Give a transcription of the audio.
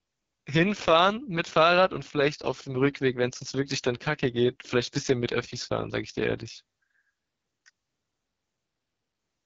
hinfahren mit Fahrrad und vielleicht auf dem Rückweg, wenn es uns wirklich dann kacke geht, vielleicht ein bisschen mit Öffis fahren, sag ich dir ehrlich.